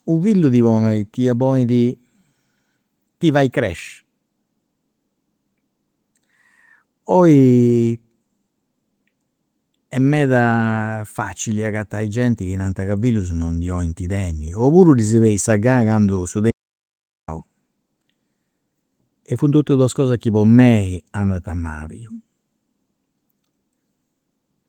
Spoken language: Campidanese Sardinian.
U' fillu ti ponit ti fai cresci, oi est meda facili agatai genti chi narant chi fillus non ndi 'olint tenni, oppuru ddis beni sa gana candu su tempus passau. E funt tot'e duas cosas chi po mei andant mali.